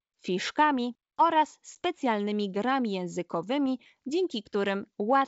fiszkami oraz specjalnymi grami językowymi, dzięki którym